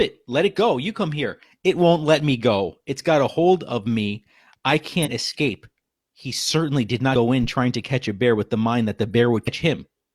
it. Let it go. You come here. It won't let me go. It's got a hold of me. I can't escape. He certainly did not go in trying to catch a bear with the mind that the bear would catch him.